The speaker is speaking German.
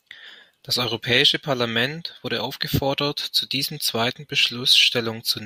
Das Europäische Parlament wurde aufgefordert, zu diesem zweiten Beschluss Stellung zu